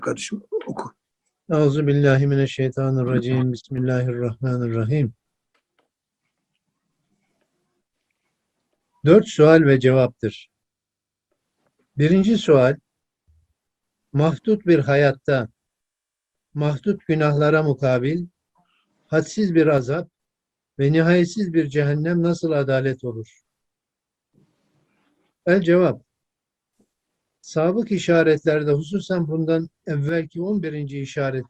kardeşim oku. Euzu billahi mineşşeytanirracim. Bismillahirrahmanirrahim. Dört sual ve cevaptır. Birinci sual, mahdut bir hayatta mahdut günahlara mukabil hadsiz bir azap ve nihayetsiz bir cehennem nasıl adalet olur? El cevap Sabık işaretlerde hususen bundan evvelki 11. işarette